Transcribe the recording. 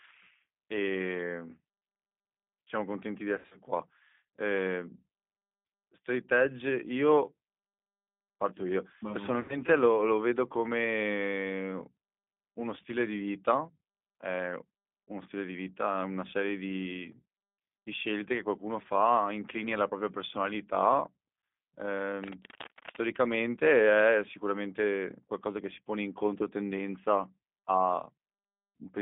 sì. E siamo contenti di essere qua. Eh, straight Edge, io parto io. Beh, Personalmente lo, lo, vedo come uno stile di vita, eh, uno stile di vita, una serie di, di scelte che qualcuno fa, inclini alla propria personalità ehm, storicamente è sicuramente qualcosa che si pone in controtendenza a un